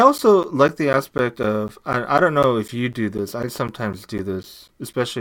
also like the aspect of I, I don't know if you do this. I sometimes do this, especially